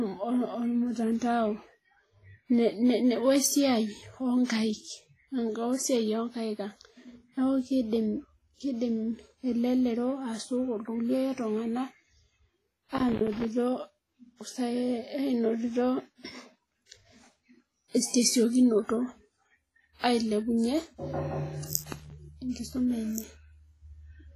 olmutandao we siai oonkaik, enkae siai oonkaik. neeku kidim elelro ashu irkulie tunganak aanotito, tesiokinoto. ailepunye enkisuma enye.